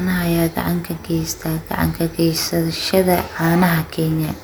ayaa gacan ka geysta gacan ka gaysashada caanaha Kenya.